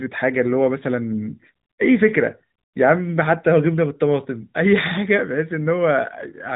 حاجه اللي هو مثلا اي فكره يا عم حتى لو جبنه بالطماطم اي حاجه بحيث ان هو